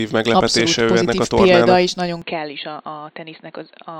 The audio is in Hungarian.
meglepetése ő pozitív ennek a tornának. példa, és nagyon kell is a, a, tenisznek, az, a